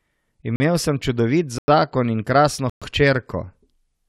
Imel sem čudovit zakon in krasno hčerko.